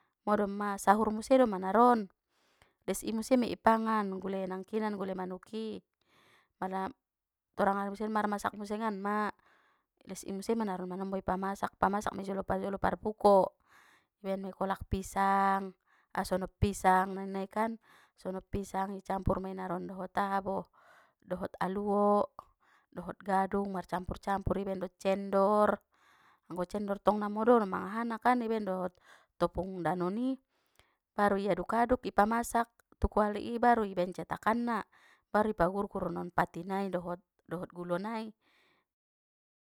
modom ma sahur muse doma naron, les i muse mei i pangan, gule nangkinan gule manuki, pala torang ari muse mar marmasak musenganma, les i muse ma naron manombo i pamasak pamasak mei parjolo parbuko, ibaen mei kolak pisang, sonop pisang na ninnai kan sonop pisang i campur mei naron dohot aha bo, dohot aluo, dohot gadung marcampur campur i baen dohor cendor, anggo cendor tong namodor mang ahana kan ibaen dohot topung danini, baru iaduk aduk i pamasak tu kuali i baru i baen cetakanna, baru i pagurgur non pati nai dohot dohot gulo nai, jadi menon